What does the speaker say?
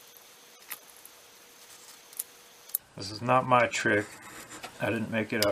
This is not my trick, I didn't make it